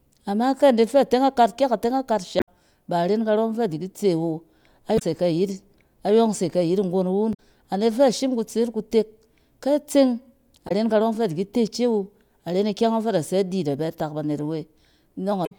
Ama kɛ net fɛ teng a kat kyɛk ateng a kat sham, ba aren karͻng fɛ di kit se wo, se kɛ yet, ayͻng se kɛ yet nggon iwun. Anet fɛ shim kutseet kutek, kɛ tseng, aren karͻng fɛ di kit e ice wu aren ikyɛng fɛ di kit e ice wu aren ikyɛng ͻng fɛ ada tsɛ di ada bɛ tak banet awe, idͻg